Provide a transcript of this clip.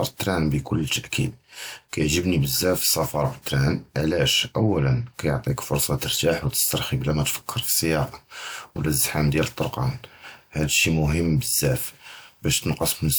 הַתְּרַאן בְּכּוּל תַּאכִיד, קִיְעַגְ'בְנִי בְזַאפ הַסַּפַר בַּתְּרַאן עַלַאש אֻוּלָא קִיְעַטִי פְרְסַה תִּרְתַח וְתִסְתַרְחִי בְלָא מִתְפַכֵּר פִי הַסִיַּאקַה וְלָא הַזְחַאם דִיַּל הַטְּרֻוקַּאן, הַדֶא שִי מְهِם בְזַאפ בַּאש תִּנְקַס מַאלְסֵּס